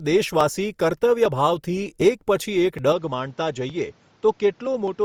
દેશવાસી કર્તવ્યભાવથી એક પછી એક ડગ માંડતા જઈએ તો કેટલો મોટો